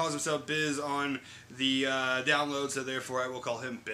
calls himself Biz on the uh, download, so therefore I will call him Biz.